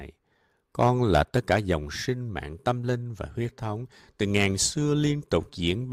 Con là tất cả dòng sinh mạng tâm linh và huyết thống từ ngàn xưa liên tục diễn